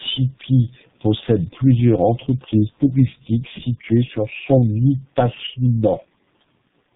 Essipit possède plusieurs entreprises touristiques situées sur son nitassinan.